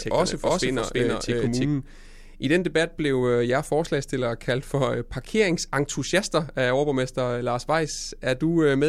også forsvinder øh, til kommunen. I den debat blev øh, jeg forslagstiller kaldt for øh, parkeringsentusiaster af overborgmester Lars Weiss. Er du øh, med